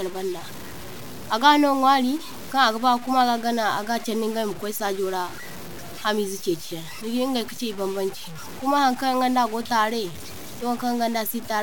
charbanda. Agano nwari kan agaba kuma aga gana aga chandi ingai makwai sajora hamizey cheychiyan, nidi ingai kachi I bambaŋ chi, kuma hankan inganda go tarey doŋ kan inganda sitarey